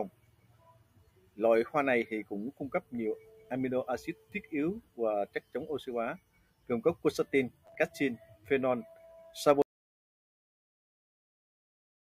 Loại hoa này thì cũng cung cấp nhiều amino acid thiết yếu và chất chống oxy hóa, gồm có quercetin, catechin, phenol, savonin